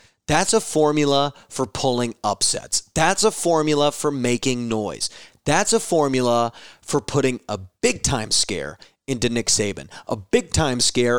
that's a formula for pulling upsets. That's a formula for making noise. That's a formula for putting a big time scare into Nick Saban, a big time scare